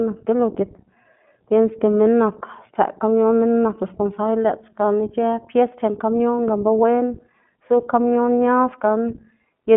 nak gilugit, tienes ke minn nak stsëꞌ kamion minn knu nak responsable ilëꞌts gan ic̲h̲ë pies chen kamion gan be wen su kamion ñaz gan y